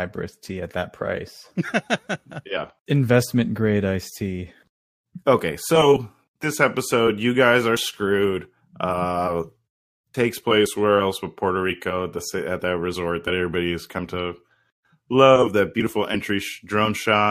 Brisk tea at that price. yeah. Investment grade iced tea. Okay, so this episode, you guys are screwed. Uh takes place where else but Puerto Rico at the at that resort that everybody's come to love. That beautiful entry sh- drone shot,